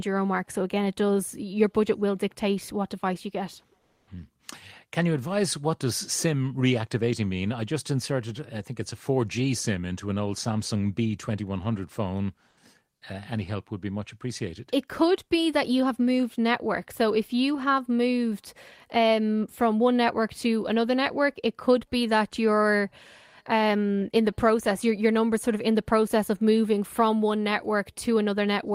euro mark. So again, it does, your budget will dictate what device you get. Hmm. Can you advise what does SIM reactivating mean? I just inserted, I think it's a 4G SIM into an old Samsung B2100 phone. Uh, any help would be much appreciated. It could be that you have moved network. So if you have moved um, from one network to another network, it could be that your um, in the process. Your, your is sort of in the process of moving from one network to another network.